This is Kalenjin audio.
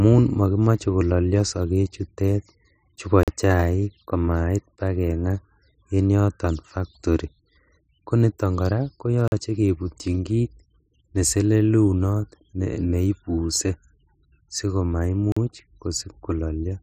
amun moikimoche kololyo sokechutet chubo chaik komaut baa kengaa en yoton [cs[factory, koniton koraa koyoche kebutchin kit neselelunot neibuse sikomaimuch kosib kololyo,